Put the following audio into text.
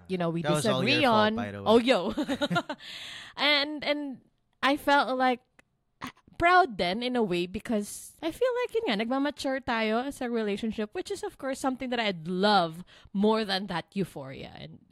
you know, we that disagree on. Fault, oh, yo. and and I felt like proud then in a way because I feel like yun nga, nagmamature tayo as a relationship, which is of course something that I'd love more than that euphoria and